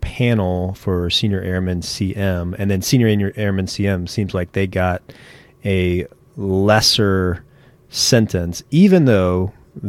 panel for senior airman CM, and then senior airman CM seems like they got a lesser sentence, even though